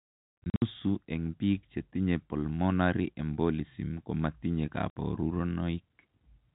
Nusu eng' biik chetinye pulmonary embolism komatinye kaborunoik